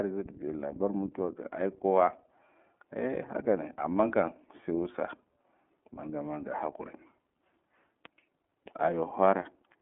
la bar mutuwa kan ai kowa ehh hakane amman kam se usah manga manga ha kuri ayo whara